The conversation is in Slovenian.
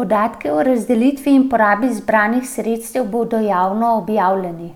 Podatki o razdelitvi in porabi zbranih sredstev bodo javno objavljeni.